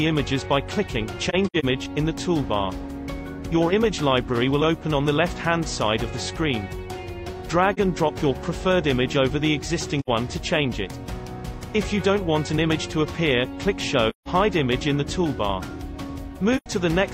images by clicking Change Image in the toolbar. Your image library will open on the left-hand side of the screen. Drag and drop your preferred image over the existing one to change it. If you don't want an image to appear, click Show, Hide Image in the toolbar. Move to the next